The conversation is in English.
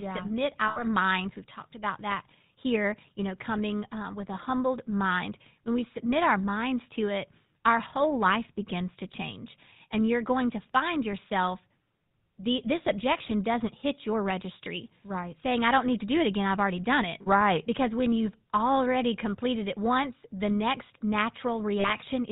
yeah. submit our minds, we've talked about that here, you know, coming um, with a humbled mind, when we submit our minds to it, our whole life begins to change. And you're going to find yourself the, this objection doesn't hit your registry. Right. Saying, I don't need to do it again. I've already done it. Right. Because when you've already completed it once, the next natural reaction